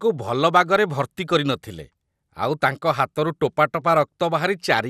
ଭଲ ବାଗରେ ଭର୍ତ୍ତି କରିନଥିଲେ ଆଉ ତାଙ୍କ ହାତରୁ ଟୋପାଟୋପା ରକ୍ତ ବାହାରି